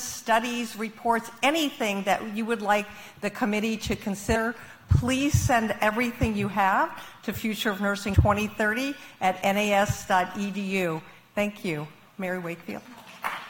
studies, reports, anything that you would like the committee to consider, please send everything you have to Future of Nursing 2030 at nas.edu. Thank you. Mary Wakefield.